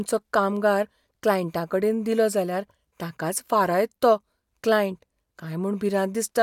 आमचो कामगार क्लायंटाकडेन दिलो जाल्यार ताकाच फारायत तो क्लायंट काय म्हूण भिरांत दिसता.